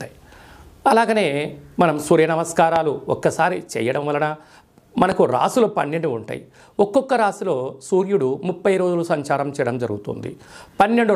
ఉంటాయి అలాగనే మనం సూర్య నమస్కారాలు ఒక్కసారి చేయడం వలన మనకు రాసులు పన్నెండు ఉంటాయి ఒక్కొక్క రాశిలో సూర్యుడు ముప్పై రోజులు సంచారం చేయడం జరుగుతుంది పన్నెండు